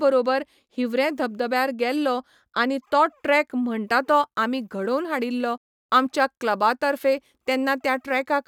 बरोबर हिवरेम धबधब्यार गेल्लों आनी तो ट्रेक म्हणटा तो आमी घडवोन हाडिल्लो आमच्या क्लबा तर्फे तेन्ना त्या ट्रेकाक